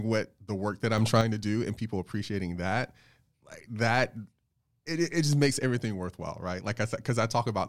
what the work that I'm trying to do and people appreciating that, like that it, it just makes everything worthwhile, right? Like I said, because I talk about